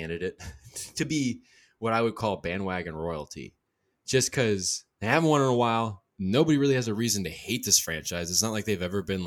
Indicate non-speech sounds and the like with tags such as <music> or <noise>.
candidate <laughs> to be what I would call bandwagon royalty, just because they haven't won in a while. Nobody really has a reason to hate this franchise. It's not like they've ever been